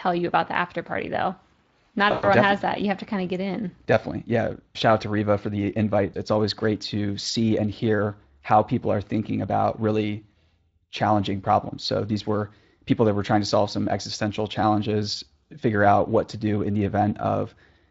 tell you about the after party though. Not everyone has that. You have to kind of get in. Definitely. Yeah. Shout out to Riva for the invite. It's always great to see and hear how people are thinking about really challenging problems. So these were people that were trying to solve some existential challenges, figure out what to do in the event of